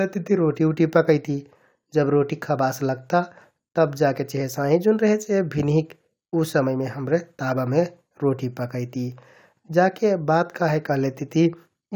कहलेतिति रोटि उटि पकैति । जब रोटि खबास लगता तब जाके चेहे साँहिजुन रेहे चहे भिन्हिंक उ समयमे हमरे ताबामे रोटि पकैति । जाके बात का है कहलेतिति